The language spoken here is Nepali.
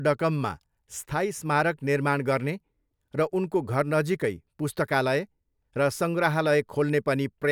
मूलङ्कडकममा स्थायी स्मारक निर्माण गर्ने र उनको घरनजिकै पुस्तकालय र सङ्ग्रहालय खोल्ने पनि